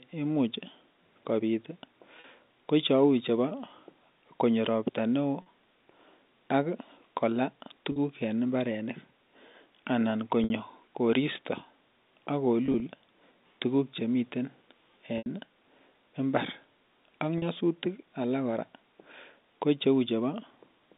Imuch kobit ko cheu chebo konyo Ropta neo ak kolaa tuguk en mbarenik anan konyo koristo ak kolul tuguk Che miten en mbar ak alak kora ko cheu chebo